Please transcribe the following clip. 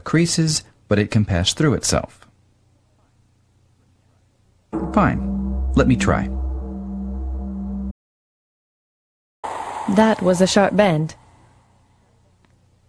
creases, but it can pass through itself. Fine. Let me try. That was a sharp bend.